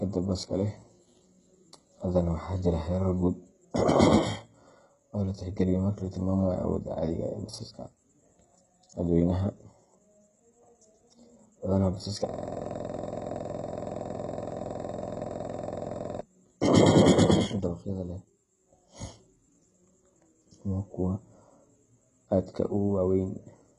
baska leh, haddana waxaa jira heerar guud oo la tixgeliyo marka la tilmaamayo awoodda caadiga ah ee basaska dadweynaha. Badanaa, basaska dabaqyada leh ama kuwa aadka u waaweyn